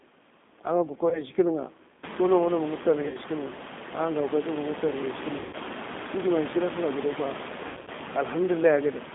ta tsuko nawa nawa ba nga tsokon a riy a zhigilè skwi di man zhigilè avaka a gièè alhamdullah aka a gayna